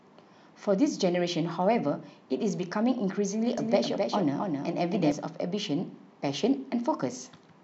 for this generation however it is becoming increasingly a badge of honour and evidence of ambition passion and focus